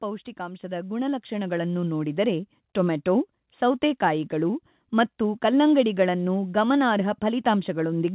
ಪೌಷ್ಟಿಕಾಂಶದ ಗುಣಲಕ್ಷಣಗಳನ್ನು ನೋಡಿದರೆ, ಟೊಮೆಟೊ, ಸೌತೆಕಾಯಿಗಳು ಮತ್ತು ಕಲ್ಲಂಗಡಿಗಳನ್ನು ಗಮನಾರ್ಹ ಫಲಿತಾಂಶಗಳೊಂದಿಗೆ